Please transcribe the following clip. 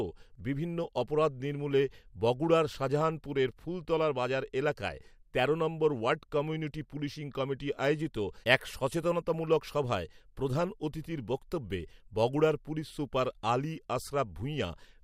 বিভিন্ন অপরাধ নির্মূলে বগুড়ার শাজাহানপুরের ফুলতলার বাজার এলাকায় তেরো নং ওয়ার্ড কমিউনিটি পুলিশিং কমিটি আয়োজিত এক সচেতনতামূলক সভায় প্রধান অতিথির বক্তব্যে বগুড়ার পুলিশ সুপার আলী আশরাফ ভূঞা